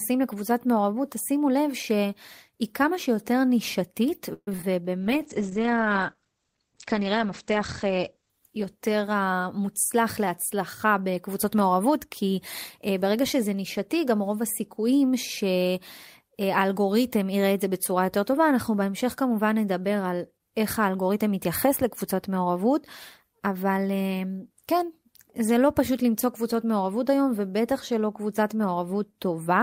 לקבוצת מעורבות, תשימו לב ש... היא כמה שיותר נישתית, ובאמת זה ה... כנראה המפתח אה, יותר המוצלח להצלחה בקבוצות מעורבות, כי אה, ברגע שזה נישתי, גם רוב הסיכויים שהאלגוריתם אה, יראה את זה בצורה יותר טובה. אנחנו בהמשך כמובן נדבר על איך האלגוריתם מתייחס לקבוצות מעורבות, אבל כן, זה לא פשוט למצוא קבוצות מעורבות היום, ובטח שלא קבוצת מעורבות טובה,